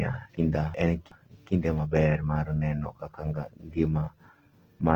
en kinde maber mar neno kaka ngima mar